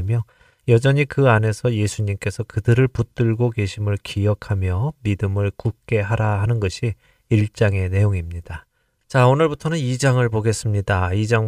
일이며 여전히 그 안에서 예수님께서 그들을 붙들고 계심을 기억하며 믿음을 굳게 하라 하는 것이 1장의 내용입니다. 자, 오늘부터는 2장을 보겠습니다.